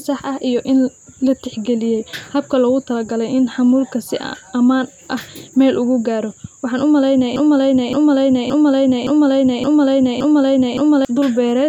saax aah iyo iin laa tix gaaliyay habkaa loguu talaa galaay iin xamulkaas sii amaan aah meel ogu gaaro. waxaan uu maley naaya dhuul bereed